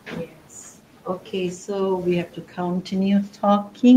yes okay so we have to continue talking